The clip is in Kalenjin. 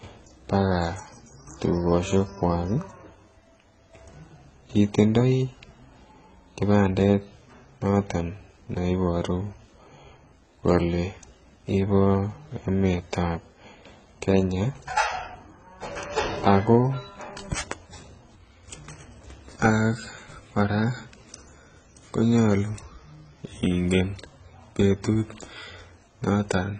baka tukosiekwak itindoi kibandet noton ne Iboru kole ibo emetab Kenya ako kora ko nyolu ingen betut noton